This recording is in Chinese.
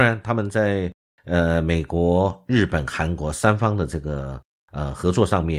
然，他们在呃美国、日本、韩国三方的这个呃合作上面，